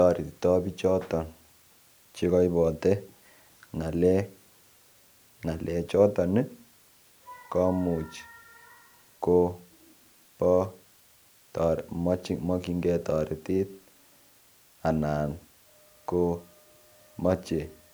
toretitoy bichoton chekaibote ng'alek, ng'alek choton komuch ko komokchingei toretet anan ko machei